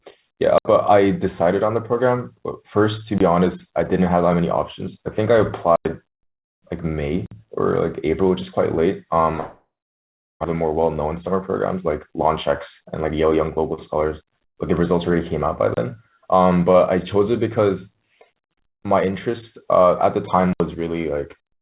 yeah, but I decided on the program. But first, to be honest, I didn't have that many options. I think I applied like May or like April, which is quite late. Um, the more well-known summer programs like LaunchX and like Yale Young Global Scholars, like the results already came out by then. Um, but I chose it because my interest uh, at the time was really like